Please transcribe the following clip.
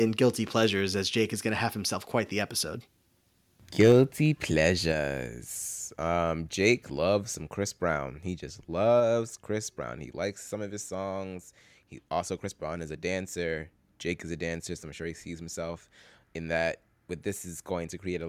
in guilty pleasures, as Jake is going to have himself quite the episode. Guilty pleasures. Um, Jake loves some Chris Brown. He just loves Chris Brown. He likes some of his songs. He also Chris Brown is a dancer. Jake is a dancer, so I'm sure he sees himself in that. With this is going to create a